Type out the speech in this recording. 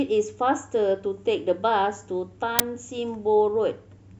it is faster to take the bus to Tan Sim Boh Road